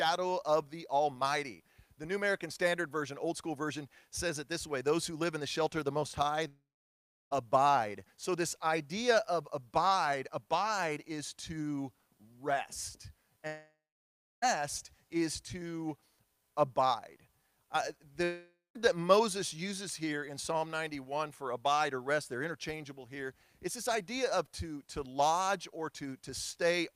shadow of the Almighty. The New American Standard Version, Old School Version, says it this way Those who live in the shelter of the Most High, abide. So, this idea of abide, abide is to rest. rest is to abide the, that Moses uses here in Psalm 91 for abide or rest, they're interchangeable here. It's this idea of to, to lodge or to, to stay